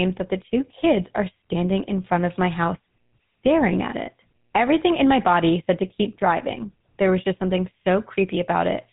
that the two kids are standing in front of my house, staring at it. Everything in my body said to keep driving. There was just something so creepy about it.